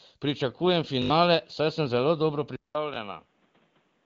Pričakujem finale, saj sem zelo dobro pripravljena.